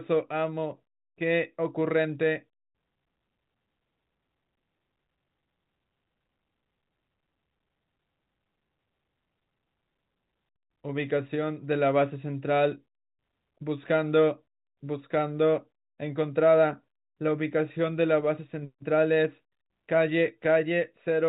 amo. Qué ocurrente. Ubicación de la base central. Buscando, buscando. Encontrada. La ubicación de la base central es calle, calle cero